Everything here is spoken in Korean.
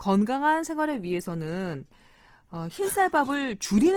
건강한 생활을 위해서는 어, 흰쌀밥을 줄이는